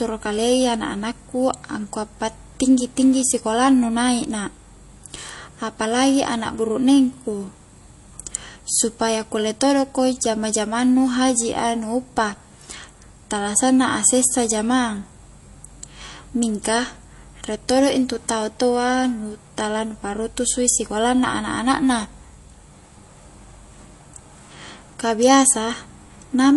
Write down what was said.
suro kaleai anak-anakku angkua patinggi-tinggi sikolannu naik nak apalagi anak burukneng ku, supaya kulle todo ko jama-jamang nu haji a nu uppa, tala sanna a sessa jamang mingka riek todo intu tau toa nu tala nu parutusu i sikolanna anak-anak na parutusu i sikolanna anak-anak na ka biasa nampa